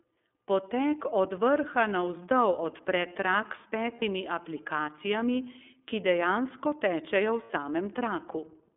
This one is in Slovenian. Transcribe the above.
Poteg od vrha navzdol odpre trak s petimi aplikacijami, ki dejansko tečejo v samem traku.